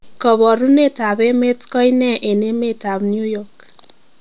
koborunet ab emet koinee en emet ab new york